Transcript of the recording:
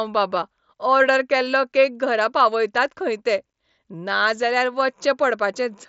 बाबा, ऑर्डर केल्लो केक घरा पावयतात खंय ते. नाजाल्यार वच्चें पडपाचें